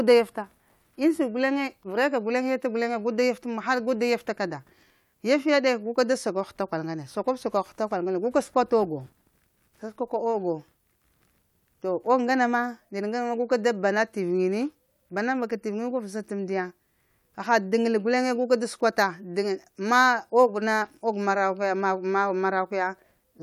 da yaffa, unda siɗ guleŋe vera ka guleŋe guda yaffa har gu da yaffa kada yaf yaɗe ga ka da sakwab hətakwal ŋgane sakwab-sakwa heta kwal ŋgane guka səkwa t’ ogo sasəkwa t'ogo to og ŋgana ma neɗ ŋgana ma guha da bana t'wuŋi ni bana ba ka t'ivuŋi ni suka vəzəŋta amndiya. Pha d'ŋgəl guleŋ guka da səkwata d'ŋgol ma og na og marakw ya ma maraku ya